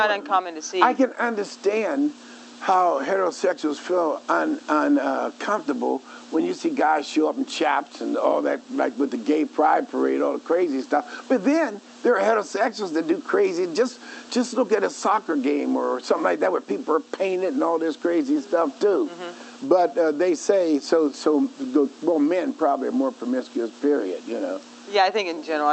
not uncommon to see. I can understand how heterosexuals feel un, uncomfortable uh, when you see guys show up in chaps and all that, like with the gay pride parade, all the crazy stuff. But then there are heterosexuals that do crazy. Just just look at a soccer game or something like that where people are painted and all this crazy stuff too. Mm-hmm. But uh, they say so. So well, men probably are more promiscuous. Period. You know. Yeah, I think in general.